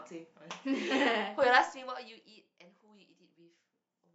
say for your last meal what would you eat and who you eat it with